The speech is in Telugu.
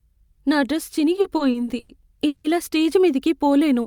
నా డ్రెస్ చినిగిపోయింది. ఇలా స్టేజి మీదికి పోలేను.